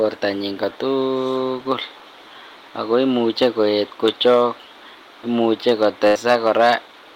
bortanyin kotukul ako imuche koet kora kochok imuche kotesak kora